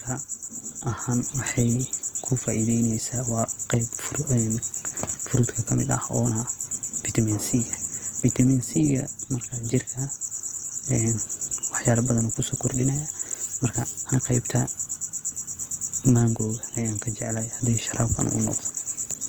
wexy kufaideneysa wa qeyb kamid ah furut ona vitamin c ah oo jirka waxyalo badan kusokordinaya marka qeybta mangoda ayan kajeclahay hadu sharabkan noqdo.